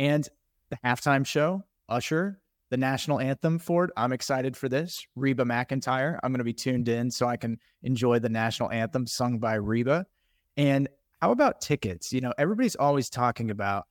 And the halftime show, Usher, the national anthem for it. I'm excited for this. Reba McEntire, I'm going to be tuned in so I can enjoy the national anthem sung by Reba. And how about tickets? You know, everybody's always talking about